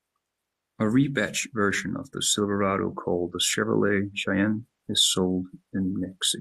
A rebadged version of the Silverado called the Chevrolet Cheyenne is sold in Mexico.